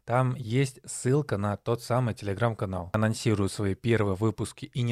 Там есть ссылка на тот самый телеграм-канал. анонсирую свои первые выпуски и не